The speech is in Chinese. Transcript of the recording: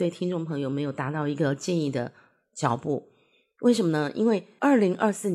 对听众朋友没有达到一个建议的脚步。为什么呢？因为二零二四